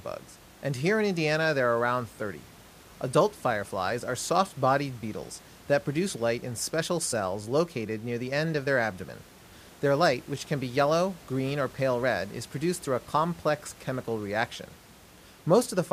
bugs, and here in Indiana, there are around 30. Adult fireflies are soft bodied beetles that produce light in special cells located near the end of their abdomen. Their light, which can be yellow, green, or pale red, is produced through a complex chemical reaction. Most of the